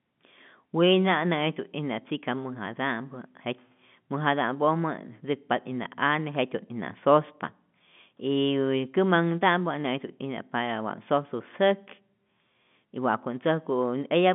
Wina nä'ijtu't'ijna tzika mäjata'mpä, jety mäjata'mpojmä tzäkpa't'ijna ane, jetyot'ijna sospa y kämanhta'mpä nä'ijtu't'ijna para wa't sosu säj y wa'ku't ntzäjku eyapä